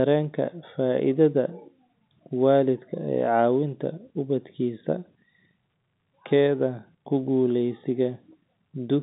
Dareenka faa'iidada waalidka ee caawinta ubadkiisa/keeda ku guuleysiga